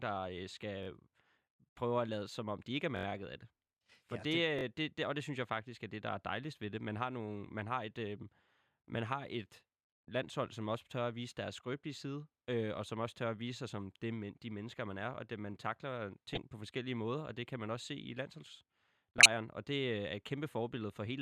der øh, skal prøve at lade, som om de ikke er mærket af det. For ja, det, det... Øh, det, det, og det synes jeg faktisk er det, der er dejligst ved det. Man har, nogle, man har, et, øh, man har et landshold, som også tør at vise deres skrøbelige side, øh, og som også tør at vise sig som det, de mennesker, man er, og det, man takler ting på forskellige måder, og det kan man også se i landsholdslejren, og det øh, er et kæmpe forbillede for hele